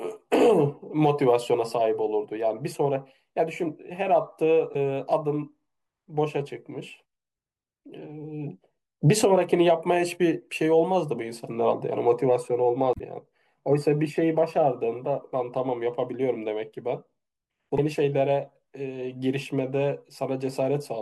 motivasyona sahip olurdu? Yani bir sonra ya düşün her attığı e, adım boşa çıkmış. E, bir sonrakini yapmaya hiçbir şey olmazdı bu insanın herhalde. Yani motivasyonu olmazdı yani. Oysa bir şeyi başardığında lan tamam yapabiliyorum demek ki ben. Bu yeni şeylere e, girişmede sana cesaret